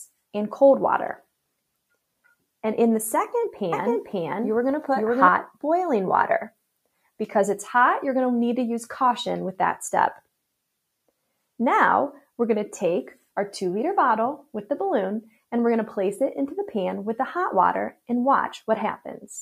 and cold water. And in the second pan, you're going to put hot boiling water. Because it's hot, you're going to need to use caution with that step. Now, we're going to take our two liter bottle with the balloon and we're going to place it into the pan with the hot water and watch what happens.